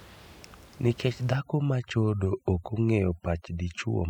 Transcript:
Nikech dhako machodo ok og'eyo pach dichuo